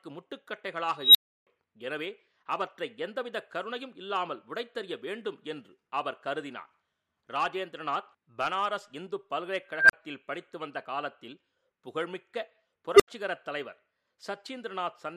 முட்டுக்கட்டைகளாக எனவே அவற்றை எந்தவித கருணையும் இல்லாமல் உடைத்தறிய வேண்டும் என்று அவர் கருதினார் ராஜேந்திரநாத் பனாரஸ் இந்து பல்கலைக்கழகத்தில் படித்து வந்த காலத்தில் புகழ்மிக்க புரட்சிகர தலைவர் சச்சீந்திரநாத்